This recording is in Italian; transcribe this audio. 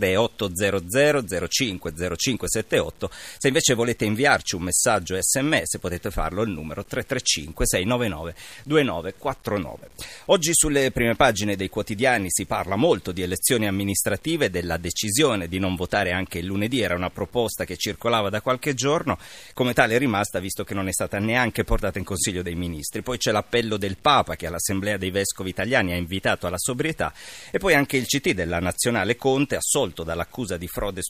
è 800 050578. se invece volete inviarci un messaggio sms potete farlo al numero 335 699 2949. Oggi sulle prime pagine dei quotidiani si parla molto di elezioni amministrative, della decisione di non votare anche il lunedì, era una proposta che circolava da qualche giorno giorno, come tale è rimasta visto che non è stata neanche portata in Consiglio dei Ministri. Poi c'è l'appello del Papa che all'Assemblea dei Vescovi italiani ha invitato alla sobrietà e poi anche il CT della Nazionale Conte assolto dall'accusa di frode